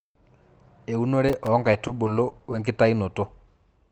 eunore oonkaitubulu we nkitainoto